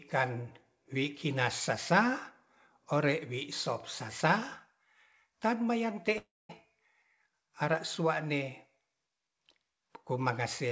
kan wi kinasasa ore wi sop sasa tan mayen te'e are sua'ne komangase